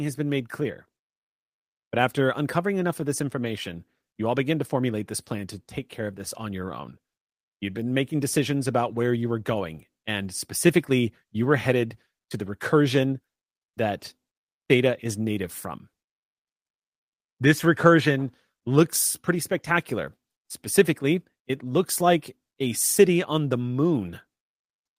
has been made clear. But after uncovering enough of this information, you all begin to formulate this plan to take care of this on your own. You'd been making decisions about where you were going, and specifically, you were headed to the recursion that Theta is native from. This recursion looks pretty spectacular. Specifically, it looks like a city on the moon,